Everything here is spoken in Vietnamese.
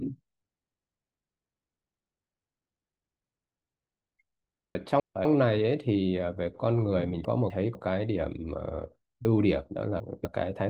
ở trong này ấy thì ờ, về con người mình thấy có một cái điểm ờ, ưu điểm đó là cái thái